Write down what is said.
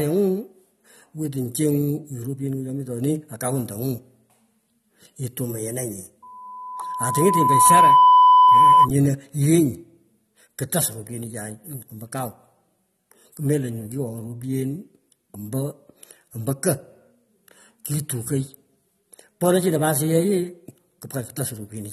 nyu wetenyi cheng’o ropyeniku cho miteni akauntang’u itumiananyi aa tingetenyi biashara nyino yighenyi kitas ropyeni chai ombo kau kumelo nyu kiwongoi ropyen omto ko, kitukei. Pkonoi chino po asiyech yee pka kutass ropyenicha.